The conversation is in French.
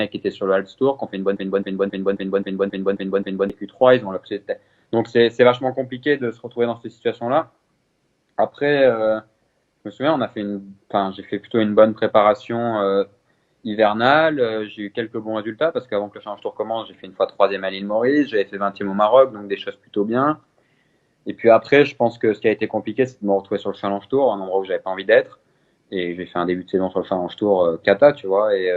mecs qui étaient sur le Hals Tour, qui ont fait une bonne PQ3, ils ont l'accès. Donc c'est vachement compliqué de se retrouver dans cette situation-là. Après, je me souviens, on a fait une, enfin, j'ai fait plutôt une bonne préparation hivernale. Euh, j'ai eu quelques bons résultats parce qu'avant que le challenge tour commence, j'ai fait une fois troisième à l'île Maurice, j'avais fait vingtième au Maroc, donc des choses plutôt bien. Et puis après, je pense que ce qui a été compliqué, c'est de me retrouver sur le challenge tour, un endroit où j'avais pas envie d'être. Et j'ai fait un début de saison sur le challenge tour euh, kata, tu vois. Et